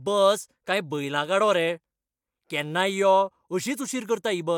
बस काय बैलां गाडो रे? केन्नाय यो, अशीच उशीर करता ही बस.